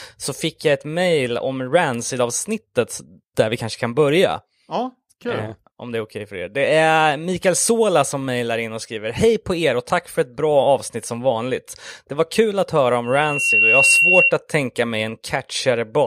så fick jag ett mail om Rancid-avsnittet där vi kanske kan börja. Ja, kul. Eh, om det är okej okay för er. Det är Mikael Sola som mejlar in och skriver Hej på er och tack för ett bra avsnitt som vanligt. Det var kul att höra om Rancid och jag har svårt att tänka mig en catchigare